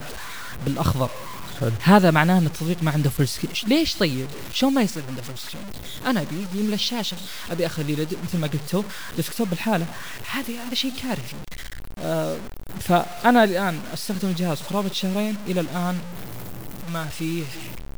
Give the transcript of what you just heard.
بالاخضر حلو. هذا معناه ان التطبيق ما عنده فول سكرين ليش طيب شلون ما يصير عنده فول سكرين انا ابي يملى الشاشه ابي اخلي لد... مثل ما قلت تو ديسكتوب بالحاله هذه هذا شيء كارثي آه فانا الان استخدم الجهاز قرابه شهرين الى الان ما فيه